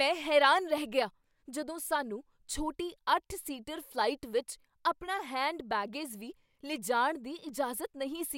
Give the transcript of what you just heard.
ਮੈਂ ਹੈਰਾਨ ਰਹਿ ਗਿਆ ਜਦੋਂ ਸਾਨੂੰ ਛੋਟੀ ਅੱਠ ਸੀਟਰ ਫ਼ਲਾਈਟ ਵਿਚ ਆਪਣਾ ਹੈਂਡ ਬੈਗਜ਼ ਵੀ ਲਿਜਾਣ ਦੀ ਇਜਾਜ਼ਤ ਨਹੀਂ ਸੀ